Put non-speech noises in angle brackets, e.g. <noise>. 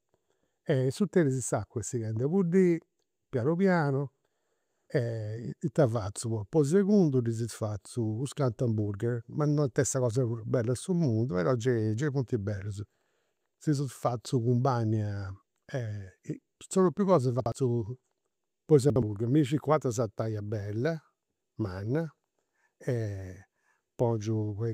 In s'interis s'acua est sighendi a buddiri, pianu pianu. <hesitation> Ita fatzu, po segundu ddis fatzu u <unintelligible> hamburger, ma non ant'essi sa cosa prus bella de su mundu però gei <hesitation> gei funt bellus. Si ddus fatzu cun, <unintelligible> sa propriu cosa fatzu po is hamburgher. Mi circu un'atera sataina bella, manna e pongiu u'